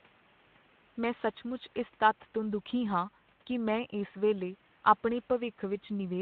ਮੈਂ ਸੱਚਮੁੱਚ ਇਸ ਤੱਥ ਤੋਂ ਦੁਖੀ ਹਾਂ ਕਿ ਮੈਂ ਇਸ ਵੇਲੇ ਆਪਣੇ ਭਵਿੱਖ ਵਿੱਚ ਨਿਵੇਸ਼